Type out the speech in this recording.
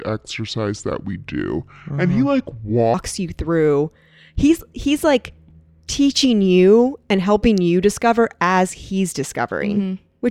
exercise that we do? Mm-hmm. And he uh-huh. like walks you through. He's he's like teaching you and helping you discover as he's discovering, mm-hmm. which